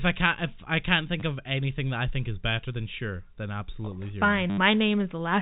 I can't if I can't think of anything that I think is better, then sure, then absolutely zero. Fine. My name is the last